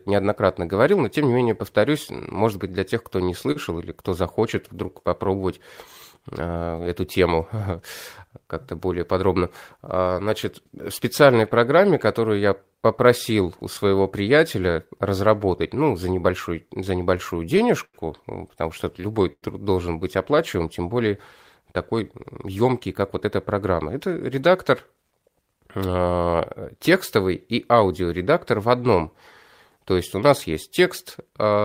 это неоднократно говорил, но тем не менее, повторюсь, может быть, для тех, кто не слышал или кто захочет вдруг попробовать а, эту тему как-то более подробно. А, значит, в специальной программе, которую я попросил у своего приятеля разработать, ну, за небольшую, за небольшую денежку, ну, потому что любой труд должен быть оплачиваем, тем более такой емкий, как вот эта программа. Это редактор а, текстовый и аудиоредактор в одном – то есть у нас есть текст,